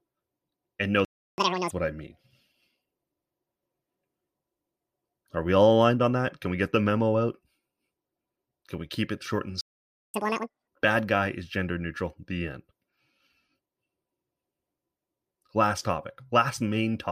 and know that everyone knows what I mean. Are we all aligned on that? Can we get the memo out? Can we keep it short and simple on that one? Bad guy is gender neutral. The end. Last topic, last main